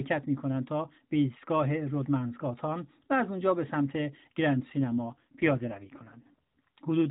حرکت میکنن تا به ایستگاه رودمنزگاتان و از اونجا به سمت گرند سینما پیاده روی کنند. حدود